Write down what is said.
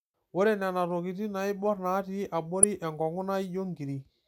Ore nena tokitin naiborr natii aboti enkongu naa ijo nkiri.